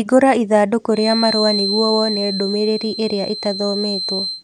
hingũra ithandũkũ rĩa marũa nĩguo wone ndũmĩrĩri ĩrĩa ĩtathometũo